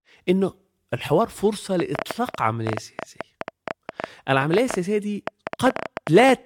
انه الحوار فرصه لاطلاق عمليه سياسيه العمليه السياسيه دي قد لا